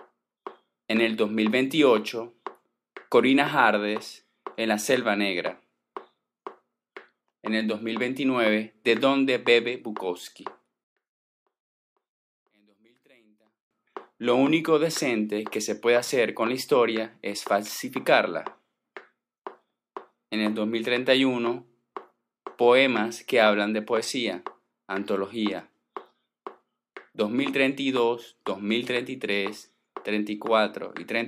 En el 2028, Corina Jardes, En la selva negra. En el 2029, ¿De dónde bebe Bukowski? En 2030, lo único decente que se puede hacer con la historia es falsificarla. En el 2031, poemas que hablan de poesía, antología. 2032, 2033, 34 y